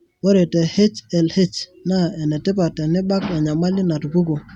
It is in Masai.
ore te HLH, naa enetipat tenibak enyamali natupukuo.